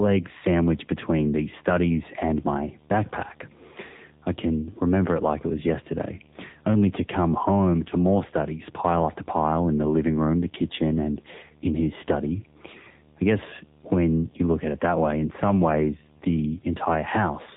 legs sandwiched between these studies and my backpack. I can remember it like it was yesterday, only to come home to more studies, pile after pile, in the living room, the kitchen, and in his study. I guess when you look at it that way, in some ways, the entire house